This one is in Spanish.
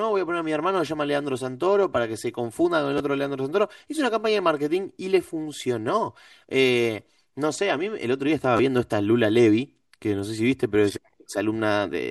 no, voy a poner a mi hermano que se llama Leandro Santoro para que se confunda con el otro Leandro Santoro. Hizo una campaña de marketing y le funcionó. Eh, no sé, a mí el otro día estaba viendo esta Lula Levy, que no sé si viste, pero es alumna de